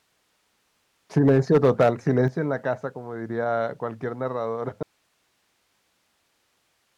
silencio total, silencio en la casa, como diría cualquier narrador.